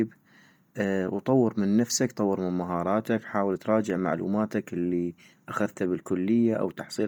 ، وطور من نفسك طور من مهاراتك حاول تراجع معلوماتك الي اخذتا بالكلية او تحصيلك